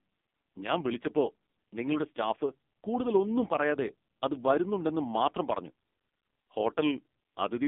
ഞാൻ വിളിച്ചപ്പോൾ നിങ്ങളുടെ സ്റ്റാഫ് കൂടുതൽ ഒന്നും പറയാതെ അത് വരുന്നുണ്ടെന്നു മാത്രം പറഞ്ഞു. ഹോട്ടൽ